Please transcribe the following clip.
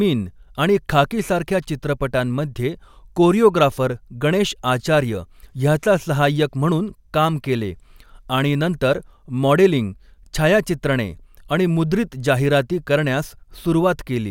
ज़मीन आणि खाकीसारख्या चित्रपटांमध्ये कोरिओग्राफर गणेश आचार्य ह्याचा सहाय्यक म्हणून काम केले आणि नंतर मॉडेलिंग, छायाचित्रणे आणि मुद्रित जाहिराती करण्यास सुरुवात केली.